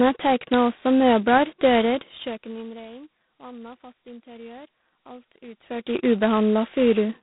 teikna også møblar, dører, kjøkeninnreiing og anna fast interiør, alt utført i ubehandla furu.